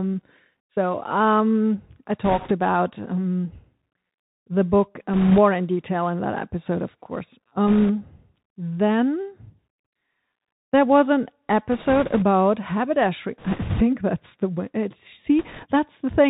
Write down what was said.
so um, I talked about um, the book um, more in detail in that episode, of course. Um, then there was an episode about haberdashery. I think that's the one. Eh, see, that's the thing